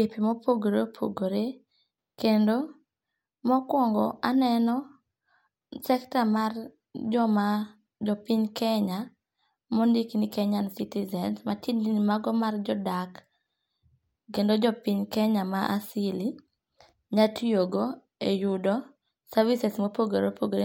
mopogore opogore kendo mokuoongo aneno sector ma joma jo piny Kenya mondik ni Kenya citizen matiende ni mago mag jo dak kendo jo piny Kenya ma asili nya tiyogo e yudo services ma opogore opogore